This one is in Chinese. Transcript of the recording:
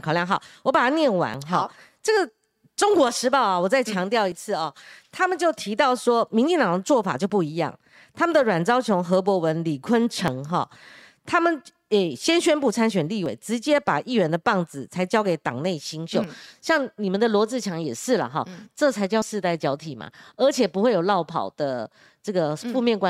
考量？好，我把它念完。哈。这个《中国时报》啊，我再强调一次啊，他们就提到说，民进党的做法就不一样，他们的阮朝雄、何伯文、李坤城，哈，他们诶先宣布参选立委，直接把议员的棒子才交给党内新秀，像你们的罗志强也是了，哈，这才叫世代交替嘛，而且不会有落跑的这个负面观